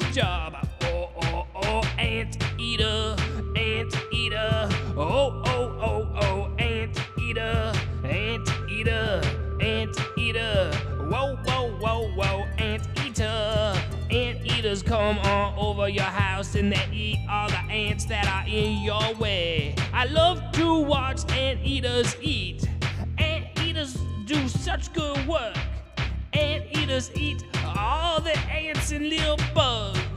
job. Oh, oh, oh, ant eater, ant eater. Oh, oh, oh, oh, ant eater, ant eater, ant eater. Whoa, whoa, whoa, whoa, ant eater. Ant eaters come on over your house and they eat all the ants that are in your way. I love to watch ant eaters eat. Ant eaters do such good work. Ant eaters eat all the ants and little bugs,